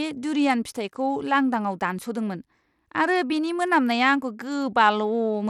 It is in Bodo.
डुरियान फिथाइखौ लांदाङाव दानस'दोंमोन आरो बेनि मोनामनाया आंखौ गोबाल'